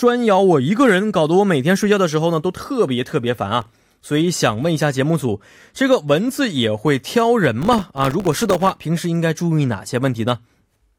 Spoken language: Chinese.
专咬我一个人，搞得我每天睡觉的时候呢都特别特别烦啊。所以想问一下节目组，这个蚊子也会挑人吗？啊，如果是的话，平时应该注意哪些问题呢？